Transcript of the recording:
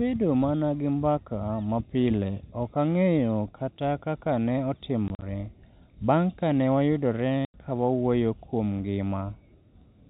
wabedo mana gi mbaka ma pile, ok ang’eyo kata kaka ne otimore, bang’ ka ne wayudore ka wawuoyo kuom ngima.